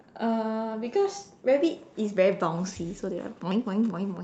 uh because rabbit is very bouncy so they like boink boink boink